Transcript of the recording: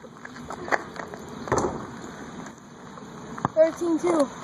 too.